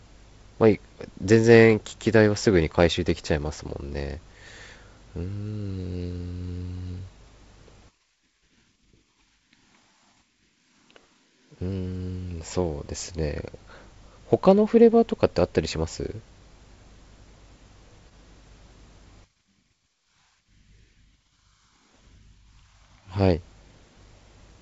まあ、い全然機器代はすぐに回収できちゃいますもんね。うーん、うーん、そうですね。他のフレーバーとかってあったりしますはい。